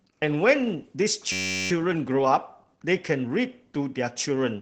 and when these children grow up they can read to their children